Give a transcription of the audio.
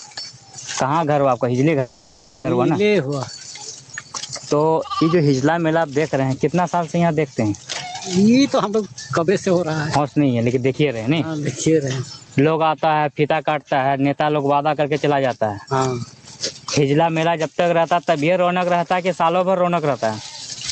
कहाँ घर हुआ आपका हिजले घर हुआ ना हुआ तो ये जो हिजला मेला आप देख रहे हैं कितना साल से यहाँ देखते हैं ये तो हम लोग कबे से हो रहा है होश नहीं है लेकिन देखिए रहे नहीं हाँ, देखिए रहे लोग आता है फीता काटता है नेता लोग वादा करके चला जाता है हाँ। हिजला मेला जब तक रहता तब ये रौनक रहता है कि सालों भर रौनक रहता है